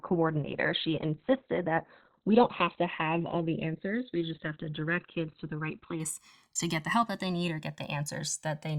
coordinator, she insisted that we don't have to have all the answers. We just have to direct kids to the right place to get the help that they need or get the answers that they